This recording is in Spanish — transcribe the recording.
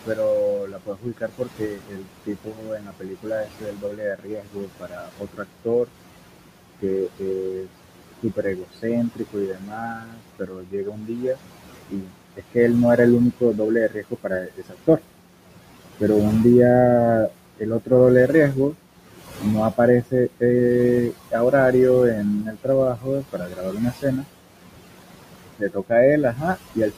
pero la puedes ubicar porque el tipo en la película es el doble de riesgo para otro actor que es súper egocéntrico y demás, pero llega un día y es que él no era el único doble de riesgo para ese actor. pero un día el otro doble riesgo no aparece eh, a horario en el trabajo para grabar una escena, le toca a él, ajá, y al